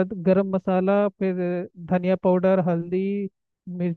गरम मसाला फिर धनिया पाउडर हल्दी मिर्ची